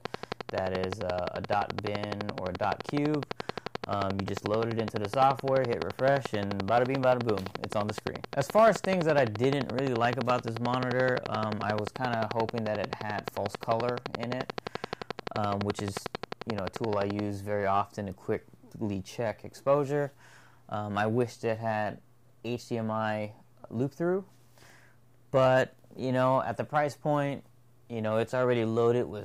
that is a, a dot bin or a dot cube. Um, you just load it into the software, hit refresh, and bada bing, bada boom, it's on the screen. As far as things that I didn't really like about this monitor, um, I was kind of hoping that it had false color in it, um, which is you know a tool I use very often to quickly check exposure. Um, I wished it had HDMI loop through, but you know at the price point, you know it's already loaded with